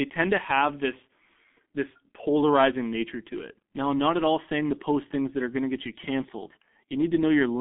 tend to have this this polarizing nature to it. Now, I'm not at all saying to post things that are going to get you canceled. You need to know your